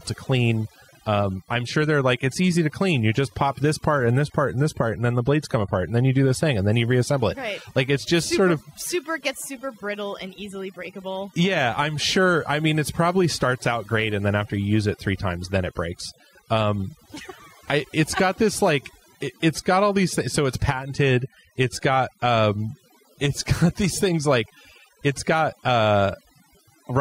to clean. Um, I'm sure they're like it's easy to clean. You just pop this part and this part and this part, and then the blades come apart, and then you do this thing, and then you reassemble it. Right. Like it's just super, sort of super gets super brittle and easily breakable. Yeah, I'm sure. I mean, it's probably starts out great, and then after you use it three times, then it breaks. Um, I it's got this like it, has got all these things. So it's patented. It's got um, it's got these things like it's got uh, right